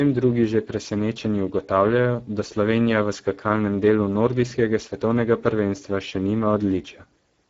drugi že presenečeni ugotavljajo, da Slovenija v skakalnem delu nordijskega svetovnega prvenstva še nima odličja.